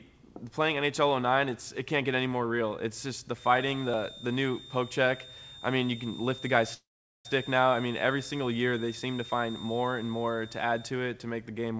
playing NHL 09, it's it can't get any more real. It's just the fighting, the the new poke check. I mean, you can lift the guy's stick now. I mean, every single year they seem to find more and more to add to it to make the game